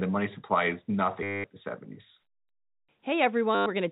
the money supply is nothing like the 70s. Hey everyone, we're going to take